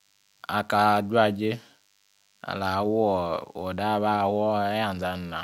aka ajuaje alah wu wodor abafua, ayiaze abana,